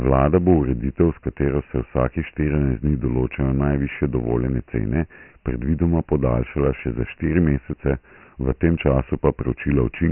Vlada bo ureditev, s katero se vsakih štirinajst dni določijo najvišje dovoljene cene, predvidoma podaljšala še za štiri mesece, v tem času pa preučila